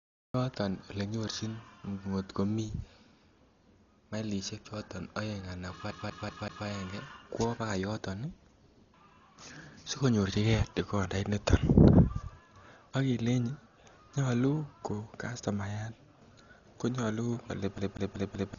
yoton ole nyorchin ngot komii milishek choton oeng ana aenge, kwo baka yoton ii sikonyorjigee decodait niton ak ileji ko customayat ko nyoluu kolipan